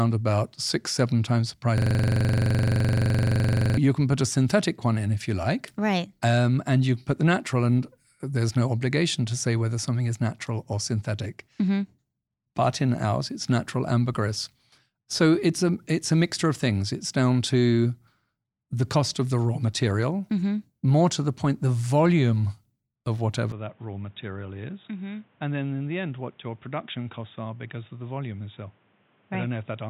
about six, seven times the price you can put a synthetic one in if you like. Right. Um, and you put the natural, and there's no obligation to say whether something is natural or synthetic. Mm-hmm. But in ours, it's natural ambergris. So it's a it's a mixture of things. It's down to the cost of the raw material, mm-hmm. more to the point, the volume of whatever that raw material is, mm-hmm. and then in the end, what your production costs are because of the volume you sell. Right. I don't know if that